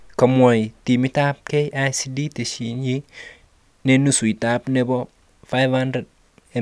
Kamwoy timitab KICD tesisyit nenusu nebo 500MB